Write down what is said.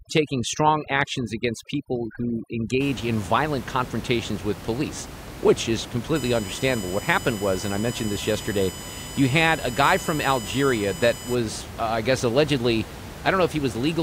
taking strong actions against people who engage in violent confrontations with police. Which is completely understandable. What happened was, and I mentioned this yesterday, you had a guy from Algeria that was, uh, I guess, allegedly I don't know if he was legal